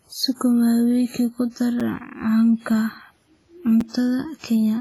Sukuma wiki waa khudaar caan ka ah cunnada Kenya.